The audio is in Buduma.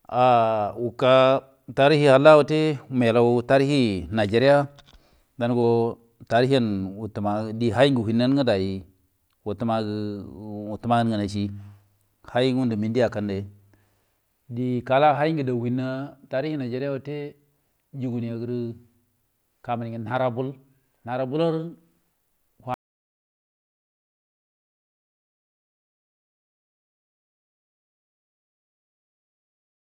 Ah wuka tarihi halla wute melau tarihi nigeria mambo tarihin wutu magen de hai ngi hin ni wo wulaige dai hai minti akan yu die kala hin nuwa ge tarihi kala ngeriya dagi kaminige nahara bul lo yai wo nahara bul nahara bolwo hangi